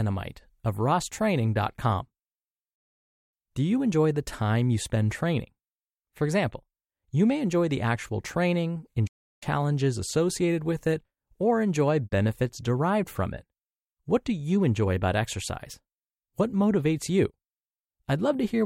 Enamait of rosstraining.com. Do you enjoy the time you spend training? For example, you may enjoy the actual training, enjoy challenges associated with it, or enjoy benefits derived from it. What do you enjoy about exercise? What motivates you? I'd love to hear